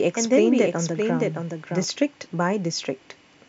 and then we explained it on the ground district by district